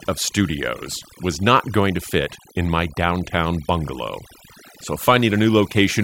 of studios was not going to fit in my downtown bungalow, so finding a new location